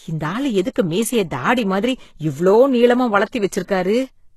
இந்த ஆள் எதுக்கு மீசைய தாடி மாதிரி இவ்ளோ நீளமா வளர்த்தி வெச்சிருக்காரு?